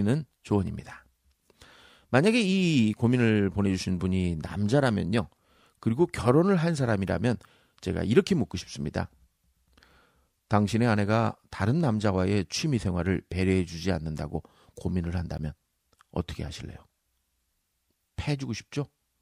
드리는 조언입니다. 만약에 이 고민을 보내주신 분이 남자라면요. 그리고 결혼을 한 사람이라면 제가 이렇게 묻고 싶습니다. 당신의 아내가 다른 남자와의 취미 생활을 배려해주지 않는다고 고민을 한다면 어떻게 하실래요? 패해주고 싶죠?